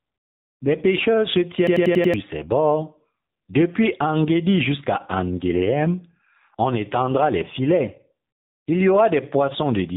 Des pêcheurs se tiendront ses bords. Depuis Anguedi jusqu'à Angeléem, on étendra les filets. Il y aura des poissons de